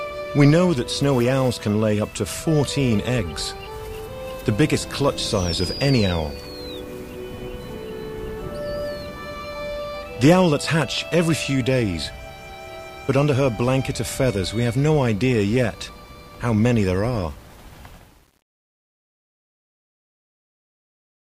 We know that snowy owls can lay up to 14 eggs, the biggest clutch size of any owl. The owlets hatch every few days but under her blanket of feathers, we have no idea yet how many there are.